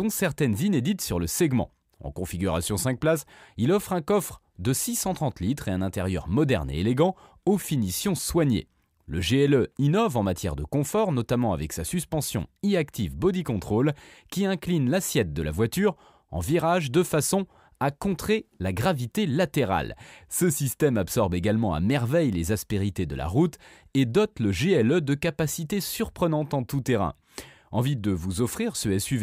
certaines inédites sur le segment. En configuration 5 places, il offre un coffre de 630 litres et un intérieur moderne et élégant aux finitions soignées. Le GLE innove en matière de confort, notamment avec sa suspension e-active body control qui incline l'assiette de la voiture en virage de façon à contrer la gravité latérale. Ce système absorbe également à merveille les aspérités de la route et dote le GLE de capacités surprenantes en tout terrain. Envie de vous offrir ce SUV